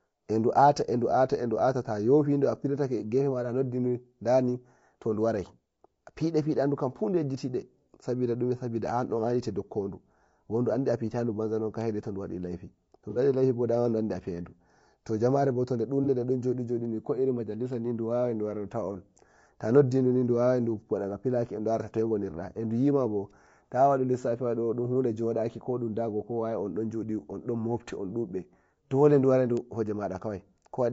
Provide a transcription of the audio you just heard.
Edu ata edu ata adu ata tayofiduni a fillitake gefe maɗani tanoddi duni to du warai fida ndu ni nunifu au yegitai sabida dume sabida anwite ndokko wodu bodu andu a fitanu banza no saida to alu wadu laifi to wadi laifi boni dama da andi a fiyaydu jamare bo tode dudduni to de donjodi jodinini majalisa ni duwawai duwara dutawa on ta noddi nuni duwawai du wadaga filakin eh dunara ta toye ngodirda ehduyima mabo tawadu lissafi do dun hunde jodaki ko dan dago ka dun waye waye undon jodi an dubbe doleduwarai hoje mada kawai kowadi